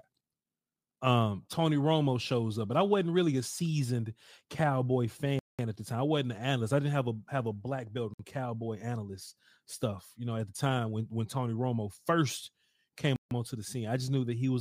um, Tony Romo shows up, but I wasn't really a seasoned cowboy fan at the time. I wasn't an analyst. I didn't have a have a black belt in cowboy analyst stuff, you know, at the time when when Tony Romo first came onto the scene. I just knew that he was